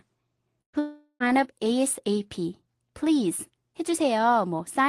Please sign up ASAP. Please 해주세요. 뭐 sign